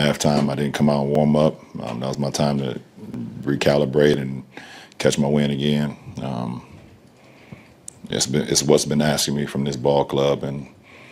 halftime, I didn't come out and warm up. Um, that was my time to recalibrate and catch my wind again. Um, it's been it's what's been asking me from this ball club, and